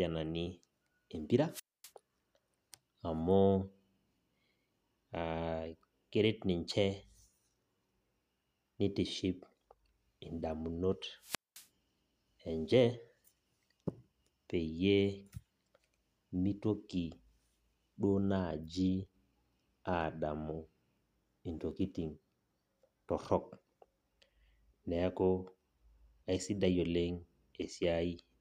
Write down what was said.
irkijanani empira amuukeret ninche neitiship indamut enye peyie meitoki aadamu intokin torrok. Esidai oleng esia